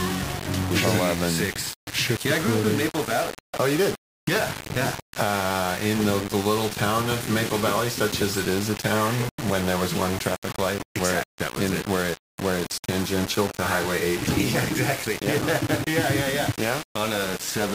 11. Six. yeah, I grew up in Maple Valley. Oh, you did? Yeah, yeah. Uh, in the, the, little town of Maple Valley, such as it is a town, when there was one traffic light, where exactly. that was in, it. Where it where it's tangential to Highway 8. yeah, exactly. Yeah. yeah, yeah, yeah, yeah. yeah. On a seven